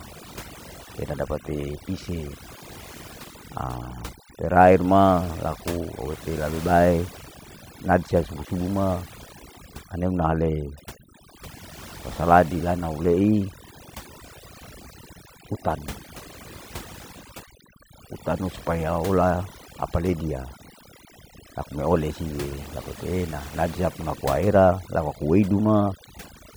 edadapate pisie, aterakhir ma laku hulete lebe bae, nadsa subu subu ma, ane una halei wasaladi lanal lei, utanu, utanu supaya hula apa ledia, laku meole siwilaku teena nadia unaku aera laku aku weidu ma